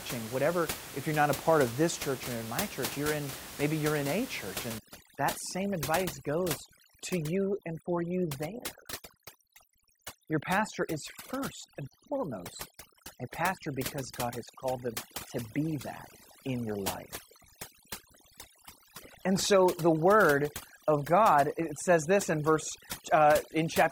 watching, whatever, if you're not a part of this church or in my church, you're in, maybe you're in a church, and that same advice goes to you and for you there. Your pastor is first and foremost a pastor because God has called them to be that in your life. And so the word of God, it says this in verse, uh, in chapter